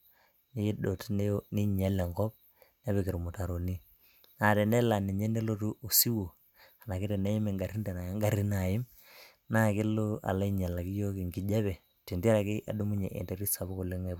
nedot neinyial enkop. Nepik irmutaroni, naa tenelo ake nelotu osiwuo, anaki teneim ingarrin tena kengarrin naaim, naa kelo alo ainyialaki iyiook enkijiape tentiaraki edumunye enterit sapuk oleng' ajing'